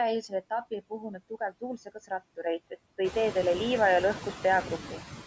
üleeilsel etapil puhunud tugev tuul segas rattureid, sest tõi teedele liiva ja lõhkus peagrupi.